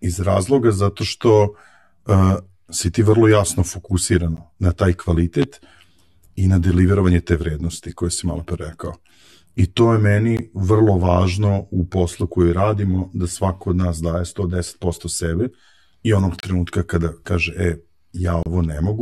iz razloga zato što si ti vrlo jasno fokusirano na taj kvalitet i na deliverovanje te vrednosti koje si malo pre rekao. I to je meni vrlo važno u poslu koju radimo, da svako od nas daje 110% sebe i onog trenutka kada kaže, e, ja ovo ne mogu,